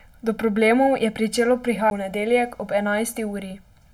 Do problemov je pričelo prihajati ponedeljek ob enajsti uri.